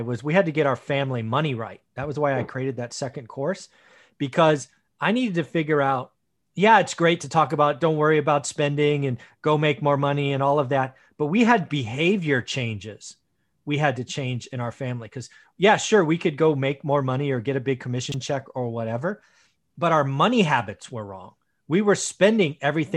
was we had to get our family money right. That was why I hmm. created that second course because I needed to figure out yeah, it's great to talk about don't worry about spending and go make more money and all of that. But we had behavior changes we had to change in our family because yeah sure we could go make more money or get a big commission check or whatever but our money habits were wrong we were spending everything